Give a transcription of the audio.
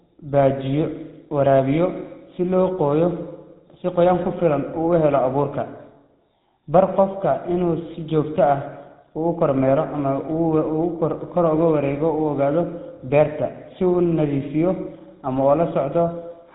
hagaajiyo waraabiyo si loo qooyo si qoyan ku filan u helo abuurka. Bar qofka inu si jogta ah uu kormeero ama kor ogu wareego uu ogaado beerta si uu nadiifiyo ama ola socdo